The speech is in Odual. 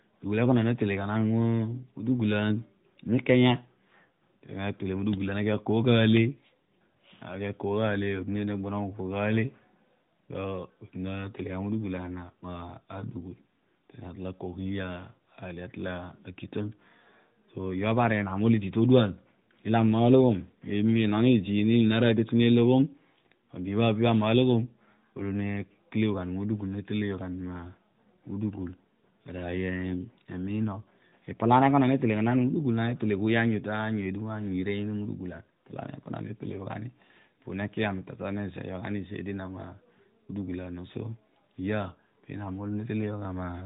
na tele ghan ni modugulaan mikanyu, maan atele mudugul aki akogh ale, odi nabor gha moghogh ale adughul natele gha ni mudugul na atol akoghi male atol aki ton, so ibharoi pinam olo idi to odual olo ami uloghom im ibho netele gha mudugul inon idi bho inon arooy iloghom, but ibha bho pibha ami na loghom, nakilighu mudugul netele gha modugul noziiyoghgha zeedi mudugulam obho ibha bho pinam olo netele gha